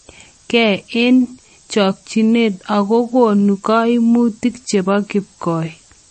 gei eng chokchinet agogonuu kaimutik chepo kipkoi.